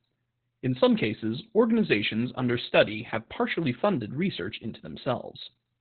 In some cases, organizations under study have partially funded research into themselves.